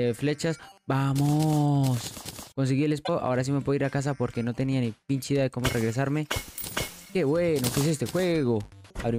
Eh, flechas. ¡Vamos! Conseguí el espejo. Ahora sí me puedo ir a casa porque no tenía ni pinche idea de cómo regresarme. ¡Qué bueno! ¿Qué es este juego? Abrimos